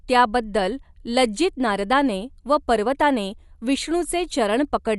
त्याबद्दल लज्जित नारदाने व पर्वताने विष्णूचे चरण पकडले.